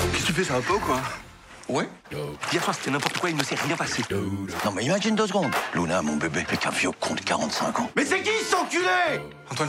que tu fais, ça va pas quoi Ouais. Hier soir, c'était n'importe quoi, il ne s'est rien passé. Non, mais imagine deux secondes. Luna, mon bébé, avec un vieux con de 45 ans. Mais c'est qui, cet enculé Antoine,